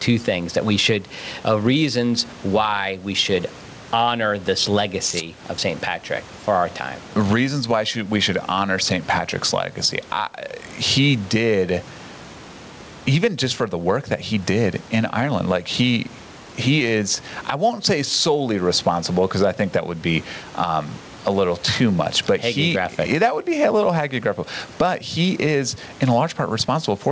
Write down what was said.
two things that we should uh, reasons why we should honor this legacy of St. Patrick for our time? Reasons why should we should honor St. Patrick's legacy. I, he did even just for the work that he did in Ireland. Like he he is I won't say solely responsible because I think that would be um, a little too much, but he that would be a little hagiographical. But he is in large part responsible for